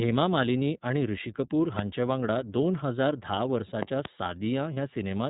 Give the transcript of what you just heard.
हेमा मालिनी आनी ऋषि कपूर हांचे वांगडा दोन हजार धा वर्साच्या सादियाँ ह्या सिनेमांत